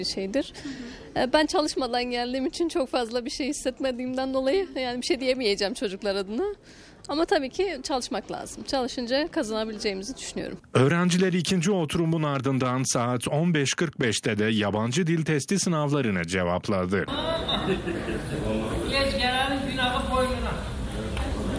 şeydir. E, ben çalışmadan geldiğim için çok fazla bir şey hissetmediğimden dolayı yani bir şey diyemeyeceğim çocuklar adına. Ama tabii ki çalışmak lazım. Çalışınca kazanabileceğimizi düşünüyorum. Öğrenciler ikinci oturumun ardından saat 15.45'te de yabancı dil testi sınavlarını cevapladı. Geç gel